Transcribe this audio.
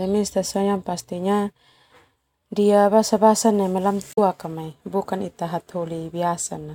pastinya dia basa basan neme lamatuak bukan ita hataholi biasa.